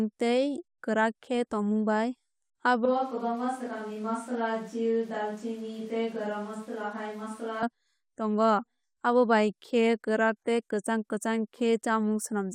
tei kwrak khe tongmung bai. Abo kwbangma swkangni masala jil dalchini tei garam masala hai masala tongo. Abo bai khe kwrak tei kwchang kwchang khe chámung snamjak.